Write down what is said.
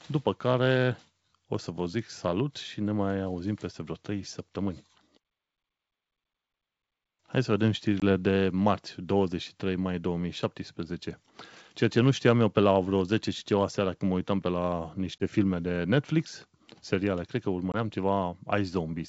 după care o să vă zic salut și ne mai auzim peste vreo trei săptămâni. Hai să vedem știrile de marți, 23 mai 2017. Ceea ce nu știam eu pe la vreo 10 și ceva seara când mă uitam pe la niște filme de Netflix, seriale, cred că urmăream ceva Ice Zombie